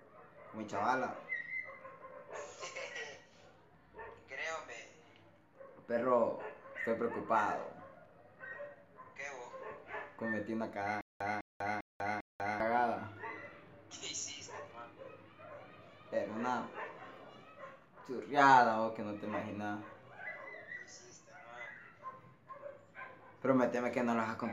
muy chavala. Créame. Perro, estoy preocupado. ¿Qué vos? Cometí una cagada. cagada. ¿Qué hiciste, hermano? Pero una churriada, vos, que no te imaginas. ¿Qué hiciste, hermano? Prometeme que no lo vas a contar